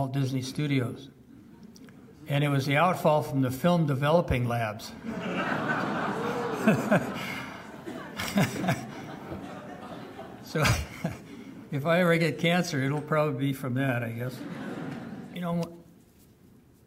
Disney Studios. And it was the outfall from the film developing labs. so if I ever get cancer, it'll probably be from that, I guess. You know,